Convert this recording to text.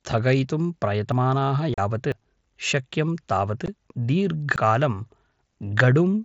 स्थगयितुं प्रयतमानाः यावत् शक्यं तावत् दीर्घकालं गडुं